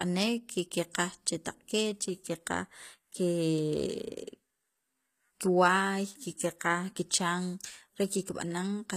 ke'aq'anek y keqaj chetaq keech kikeqaj kiwaay kikeqaj kichan re kikb'anan